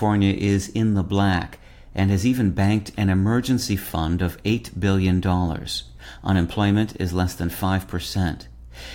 is in the black and has even banked an emergency fund of $8 billion. Unemployment is less than 5%.